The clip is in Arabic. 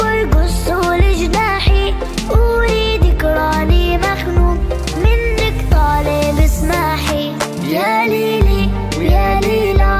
يقصوا لجناحي اريدك راني مخنوق منك طالب اسماحي يا ليلي ويا ليلى